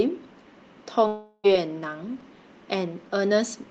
Tung Yue Nang and Ernest